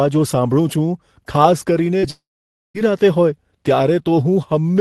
અવાજો સાંભળું છું, ખાસ કરીને રાતે હોય ત્યારે, તો હું